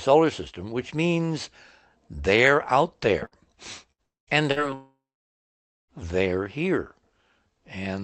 solar system, which means they're out there. And there are a they're here, and